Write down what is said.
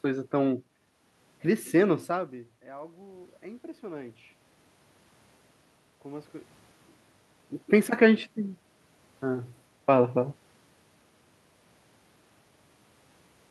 coisas estão crescendo, sabe? É algo. É impressionante. Como as coisas. Pensar que a gente. Ah, fala, fala.